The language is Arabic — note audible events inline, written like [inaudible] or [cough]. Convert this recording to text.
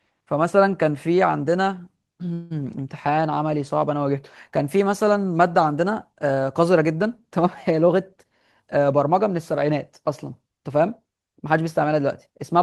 فمثلا كان في عندنا [clears throat] امتحان عملي صعب انا واجهته كان في مثلا ماده عندنا آه، قذره جدا [laughs] تمام هي لغه آه، برمجه من السبعينات اصلا انت فاهم محدش بيستعملها دلوقتي اسمها